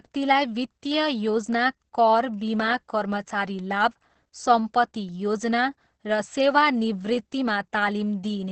व्यक्तिलाई वित्तीय योजना, कर, बिमा, कर्मचारी लाभ, सम्पत्ति योजना र सेवानिवृत्तिमा तालिम दिइनेछ।